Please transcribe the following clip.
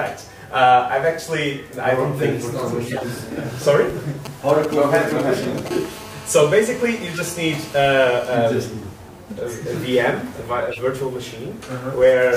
fact. Uh, I've actually, I don't think... Sorry? Oracle So basically, you just need uh, um, a, a VM, a, a virtual machine, -huh. where